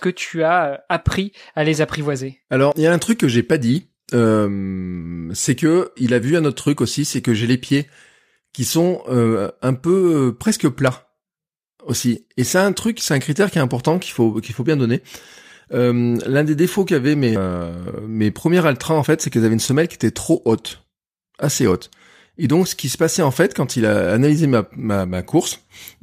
que tu as euh, appris à les apprivoiser Alors, il y a un truc que j'ai pas dit, euh, c'est que il a vu un autre truc aussi, c'est que j'ai les pieds qui sont euh, un peu presque plats aussi. Et c'est un truc, c'est un critère qui est important qu'il faut qu'il faut bien donner. l'un des défauts qu'avaient mes, premiers mes premiers Altra, en fait, c'est qu'ils avaient une semelle qui était trop haute. Assez haute. Et donc, ce qui se passait en fait, quand il a analysé ma, course,